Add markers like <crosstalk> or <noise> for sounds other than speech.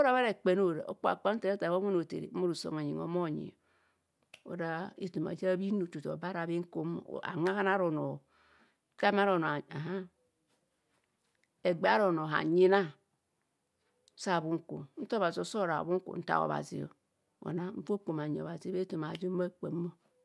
ora bha rekpene orah okpab akpab nta ara thaar gwagwane hothere na ora usono enyiri homa onyi o bhinkumo hanhahana ara ọnọọ ora ethoma ja bhinnai nu tutu obam o. Ara timr ara onro <hesitation> egbee are onoo hanyina san bhunku nta obhazi oro habhinku nta obh azi onang nva hokpoma nyi obhazi bhaa ethoma aajum bha kpam